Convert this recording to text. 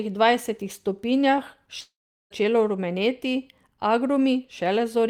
dvajsetih stopinjah šele začelo rumeneti, agrumi šele